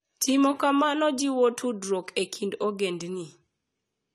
Timo kamano jiwo tudruok e kind ogendini.